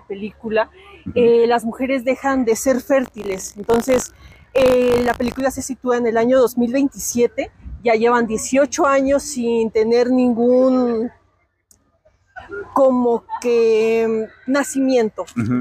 película, las mujeres dejan de ser fértiles. Entonces, la película se sitúa en el año 2027, ya llevan 18 años sin tener ningún como que mm, nacimiento.